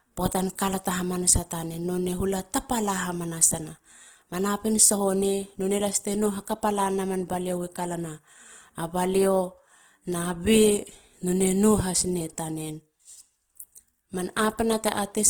puatan kalata hamanasa tanen. none hula tapala hamanasana. ma napin sohone. none las te nou hakapa lanena man balio i kalana. A balio na bei nonei nou has ne tanen. Man apena te atesile